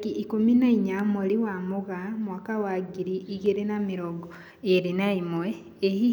Tarĩki ikũmi na inya mweri wa Mũgaa mwaka wa ngiri igĩri na mĩrongo ĩri na ĩmwe, ĩ hihi